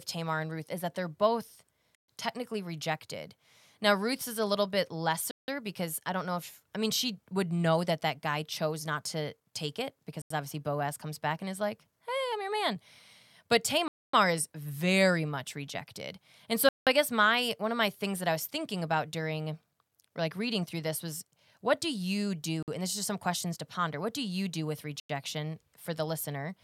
Tamar and Ruth is that they're both technically rejected. Now Ruth's is a little bit lesser because I don't know if I mean she would know that that guy chose not to take it because obviously Boaz comes back and is like, "Hey, I'm your man." But Tamar is very much rejected. And so I guess my one of my things that I was thinking about during like reading through this was what do you do? And this is just some questions to ponder. What do you do with rejection for the listener?